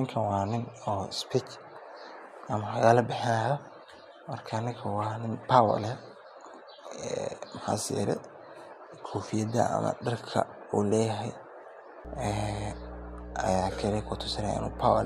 qof speech ama hadalo bixinayo marka ninkan wa niin power leeh kofiyada ama darka uu leyahay aya kutusinaya